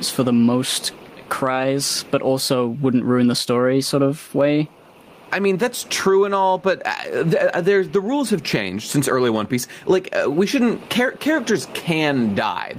for the most cries, but also wouldn't ruin the story sort of way. I mean, that's true and all, but uh, uh, there's the rules have changed since early One Piece. Like, uh, we shouldn't char characters can die.